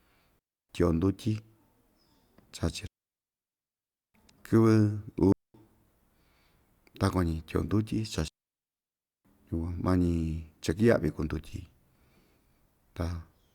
tyiꞌyo ndutyi chachi‑ra kɨvɨ uu takuan‑ñi tyiꞌyo ndutyi chachi‑ra mañi cha kiyaꞌavi kuu ndutyi ta